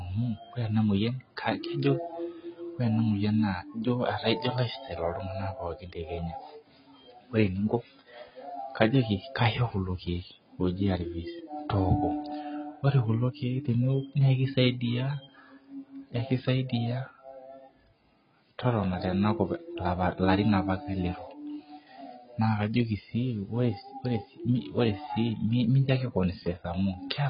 ore ena moyian, naa ijo keeta iltunganak te kenya. ore eninko kajoki kaisho kulo keek ooji ARVs. tooko. ore kulo keek teniok naa ekisaidia, totona tenakop ilarin apake liton. naa kajoki sii ore, mincho ake keon stress amu keeta